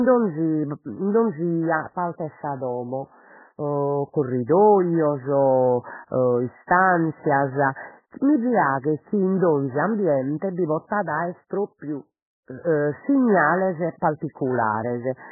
donzi in donzi a parte 'e sa domo corridoios, o istanzias, mi piaghet chi in donzi ambiente bi potat aer propriu signales particulares,